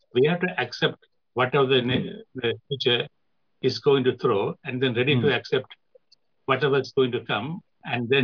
we have to accept whatever the, mm. the future is going to throw and then ready mm. to hmm. accept whatever is going to come and then